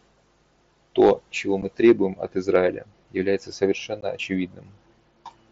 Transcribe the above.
То, чего мы требуем от Израиля, является совершенно очевидным.